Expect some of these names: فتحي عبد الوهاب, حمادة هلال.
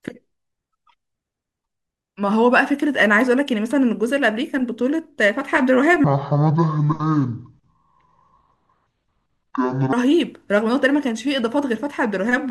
ما هو بقى فكره انا عايز اقول لك ان مثلا الجزء اللي قبليه كان بطوله فتحي عبد الوهاب مع حماده هلال كان رهيب رغم انه تقريبا ما كانش فيه اضافات غير فتحي عبد الوهاب